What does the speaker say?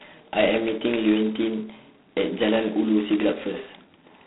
I Am meeting Leontine At Jalan Ulu Siglap First